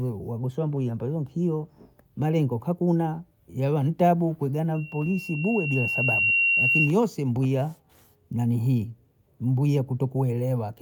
hivyo wagoswa mbuya ndo huyu mpiyo malengo kakuna ya wana ntabu kuja na polisi bule bila sababu, lakini yose mbwiya nanii mbwiya kutokuelewa akini